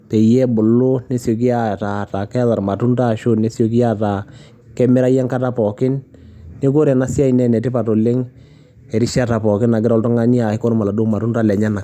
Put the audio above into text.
peyie ebulu nesioki ataa keeta irmatunda ashu nesioki ataa kemirayu enkata pookin. Neeku ore ena siai nee ene tipat oleng' erishata pookin nagira oltung'ani aikom iladuo matunda lenyenak.